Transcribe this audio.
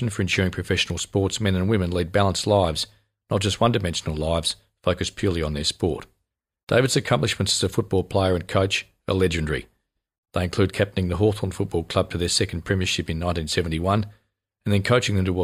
for ensuring professional sports men and women lead balanced lives, not just one dimensional lives focused purely on their sport. David's accomplishments as a football player and coach are legendary. They include captaining the Hawthorn Football Club to their second premiership in 1971 and then coaching them to a